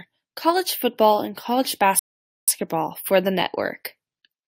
college football and college basketball for the network.